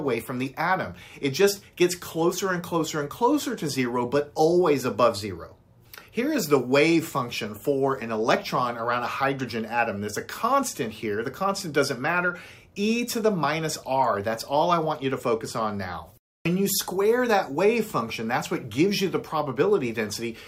away from the atom. It just gets closer and closer and closer to zero, but always above zero. Here is the wave function for an electron around a hydrogen atom. There's a constant here. The constant doesn't matter e to the minus r. That's all I want you to focus on now. When you square that wave function, that's what gives you the probability density,